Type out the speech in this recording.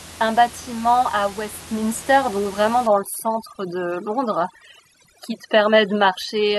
un bâtiment à Westminster, donc vraiment dans le centre de Londres qui te permet de marcher